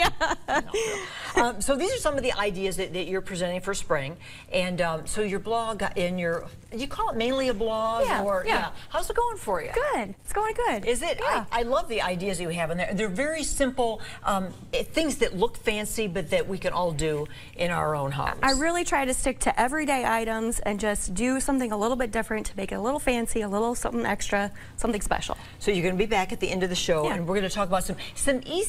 yeah. No, no um, so these are some of the ideas that, that you're presenting for spring. And um, so your blog and your, you call it mainly a blog? Yeah, or, yeah. yeah. How's it going for you? Good. It's going good. Is it? Yeah. I, I love the ideas you have in there. They're very simple um, eh, things that look fancy, but that we can all do in our own homes. I really try to stick to everyday items and just do something a little bit different to make it a little fancy, a little something extra, something special. So you're going to be back at the end of the show, yeah. and we're going to talk about some, some easy